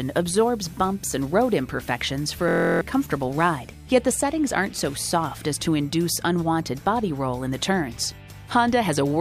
absorbs bumps and road imperfections for comfortable ride, yet the settings aren't so soft as to induce unwanted body roll in the turns. Honda has a